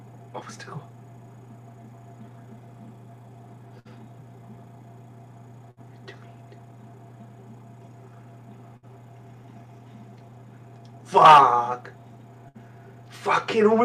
Obstacle. Oh, Fuck. Fucking Omi.